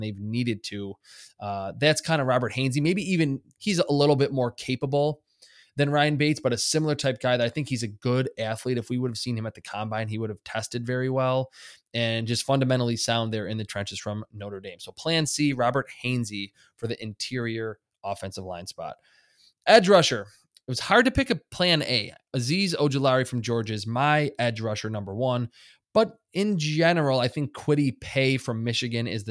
they've needed to. Uh, that's kind of Robert Hainsey. Maybe even he's a little bit more capable than Ryan Bates, but a similar type guy that I think he's a good athlete. If we would have seen him at the combine, he would have tested very well and just fundamentally sound there in the trenches from Notre Dame. So plan C, Robert Hainsey for the interior offensive line spot. Edge rusher. It was hard to pick a plan A. Azeez Ojulari from Georgia is my edge rusher number one. But in general, I think Kwity Paye from Michigan is the